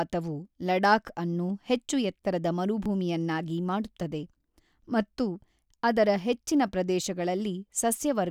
ಪಾತವು ಲಡಾಖ್ ಅನ್ನು ಹೆಚ್ಚು-ಎತ್ತರದ ಮರುಭೂಮಿಯನ್ನಾಗಿ ಮಾಡುತ್ತದೆ ಮತ್ತು ಅದರ ಹೆಚ್ಚಿನ ಪ್ರದೇಶಗಳಲ್ಲಿ ಸಸ್ಯವರ್ಗವು